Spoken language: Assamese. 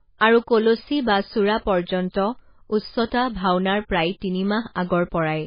আৰু কলচি বা চূড়া পৰ্য্যন্ত উচ্চতা ভাওনাৰ প্ৰায় তিনি মাহ আগৰ পৰাই